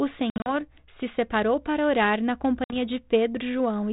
O Senhor se separou para orar na companhia de Pedro, João e